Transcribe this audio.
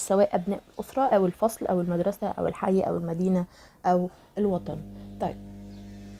سواء ابناء الاسره او الفصل او المدرسه او الحي او المدينه او الوطن طيب